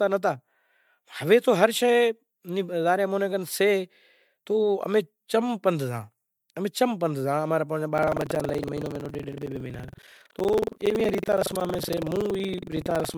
مرتیو تھی زائیسے تو ہوے تو تھی گیو مرنڑو ہوے شمشان ماں لئی زانڑ بھی ضروری سے جم ماں را ماں مڑہ نے اتا رے امیں پرتھوی سما